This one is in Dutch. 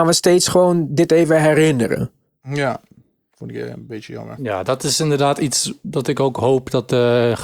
we steeds gewoon dit even herinneren? Ja, eh, een beetje jammer. Ja, dat is inderdaad iets dat ik ook hoop dat eh,